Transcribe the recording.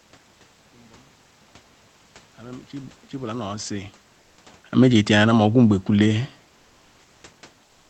otu nbum chilam nu osisi nha mjiri tiya ayara na otunge kule